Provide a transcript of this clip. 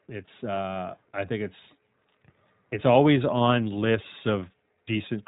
It's. Uh, I think it's. It's always on lists of decent